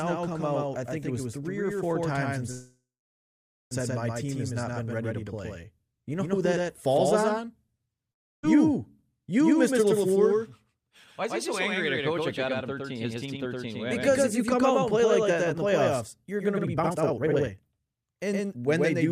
now come out, I think it was three or four times, and said, My team has not been ready to play. You know who that falls on? You. You, Mr. LaFleur. Why is he so angry at a coach that got him 13, his team 13 wins? Because if you come out and play like that in the playoffs, you're going to be bounced out right away. And when they do